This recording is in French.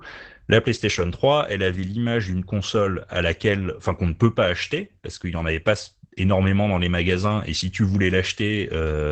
la PlayStation 3, elle avait l'image d'une console à laquelle, enfin, qu'on ne peut pas acheter, parce qu'il n'y en avait pas énormément dans les magasins et si tu voulais l'acheter euh,